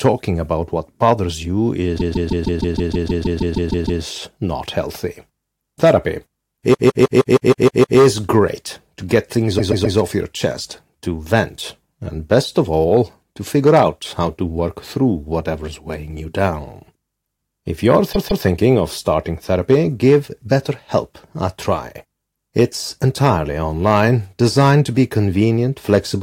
talking about what bothers you is not healthy. Therapy is great to get things off your chest, to vent, and best of all, to figure out how to work through whatever's weighing you down. If you're thinking of starting therapy, give BetterHelp a try. It's entirely online, designed to be convenient, flexible,